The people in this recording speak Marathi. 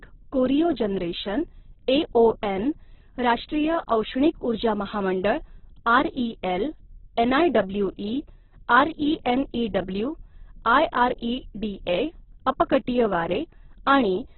कोरियो जनरेशन, एओएन, राष्ट्रीय औष्णिक उर्जा महामंडळ, आरईएल, एनआयडब्ल्यूई, आरईएनईडब्ल्यू आयआरईडीए, अपकटीय वारे आणि